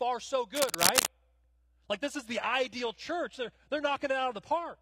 far, so good, right? Like, this is the ideal church. They're, they're knocking it out of the park.